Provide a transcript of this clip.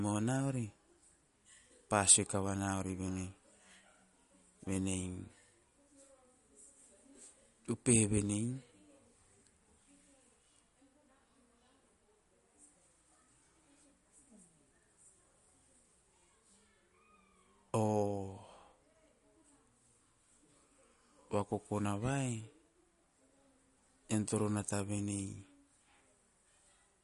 mau ana ovi pa sue venei, venei, upehe venei, o vakokona vai